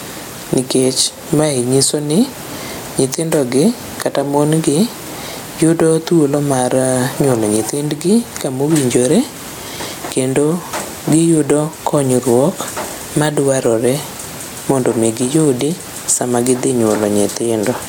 nikech mae nyiso ni nyithindogi kata mon gi yudo thuolo mar nyuolo nyithindgi kamowinjore kendo giyudo konyruok madwarore mondo omi giyudi sama gidhi nyuolo nyithindo.